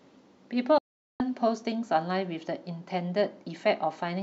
people often post things online with the intended effect of finding